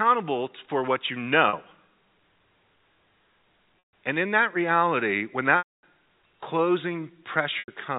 accountable for what you know. And in that reality, when that closing pressure